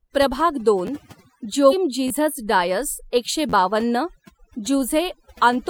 प्रभाग दोन, ज्योकिम जीझस डायस एकशे बावन्न, जुझे